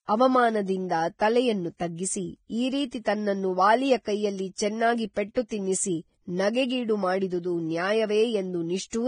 ಅವಮಾನದಿಂದ ತಲೆಯನ್ನು ತಗ್ಗಿಸಿ ಈ ರೀತಿ ತನ್ನನ್ನು ವಾಲಿಯ ಕೈಯಲ್ಲಿ ಚೆನ್ನಾಗಿ ಪೆಟ್ಟು ತಿನ್ನಿಸಿ ನಗೆಗೀಡು ಮಾಡಿದುದು ನ್ಯಾಯವೆ ಎಂದು